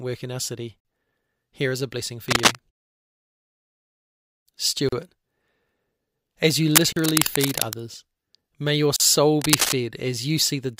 work in our city. Here is a blessing for you. Stewart. As you literally feed others, may your soul be fed as you see the